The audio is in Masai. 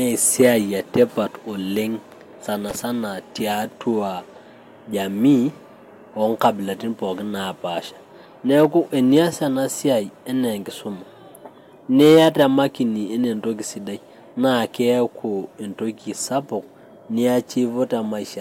esiai etipat oleng' sanasana tiatua jamii onkabilatin pookin napaasha. Neeku tenias enasiai enaa enkisuma, niya temakini enaa entoki sidai, na keeku entoki sapuk niachivo temaisha